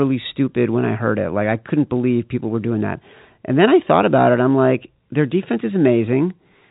stupid when I heard it. Like, I couldn't believe people were doing that. And then I thought about it. I'm like, their defense is amazing.